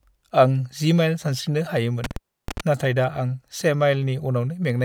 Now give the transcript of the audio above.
आं 10 माइल सानस्रिनो हायोमोन, नाथाय दा आं 1 माइलनि उनावनो मेंनाय